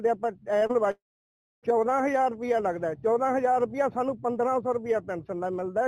ਦੇ ਆਪਾਂ ਟਾਇਰ ਲਵਾਈਏ 14000 ਰੁਪਿਆ ਲੱਗਦਾ ਹੈ 14000 ਰੁਪਿਆ ਸਾਨੂੰ 1500 ਰੁਪਿਆ ਪੈਨਸ਼ਨ ਦਾ ਮਿਲਦਾ ਹੈ